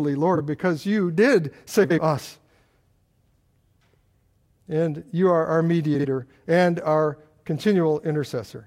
Lord, because you did save us. And you are our mediator and our continual intercessor.